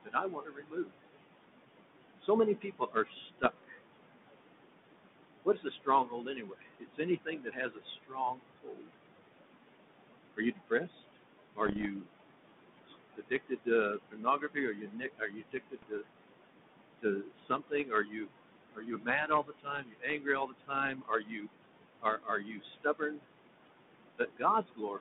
that I want to remove? So many people are stuck. What is a stronghold anyway? It's anything that has a strong hold. Are you depressed? Are you addicted to pornography? Are you, are you addicted to, to something? Are you, are you mad all the time? Are you angry all the time? Are you, are, are you stubborn? But God's